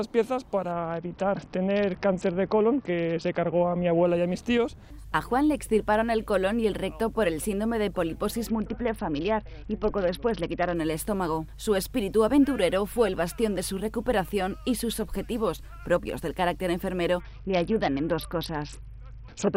piezas para evitar tener cáncer de colon que se cargó a mi abuela y a mis tíos. A Juan le extirparon el colon y el recto por el síndrome de poliposis múltiple familiar y poco después le quitaron el estómago. Su espíritu aventurero fue el bastión de su recuperación y sus objetivos, propios del carácter enfermero, le ayudan en dos cosas